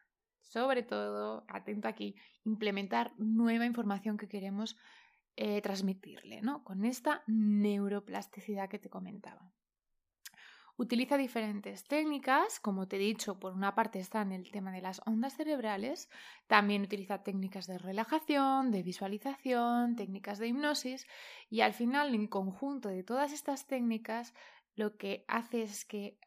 sobre todo, atento aquí, implementar nueva información que queremos eh, transmitirle, ¿no? Con esta neuroplasticidad que te comentaba. Utiliza diferentes técnicas, como te he dicho, por una parte está en el tema de las ondas cerebrales, también utiliza técnicas de relajación, de visualización, técnicas de hipnosis y al final en conjunto de todas estas técnicas lo que hace es que